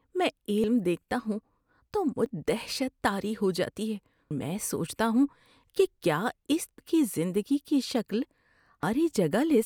میں فلم دیکھتا ہوں تو مجھ دہشت طاری ہو جاتی ہے میں سوچتا ہوں کہ کیا اس کی زندگی کی شکل ہماری جگہ لے